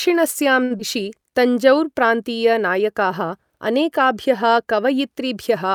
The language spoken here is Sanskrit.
दक्षिणस्यां दिशि, तञ्जौर् प्रान्तीय नायकाः अनेकाभ्यः कवयित्रीभ्यः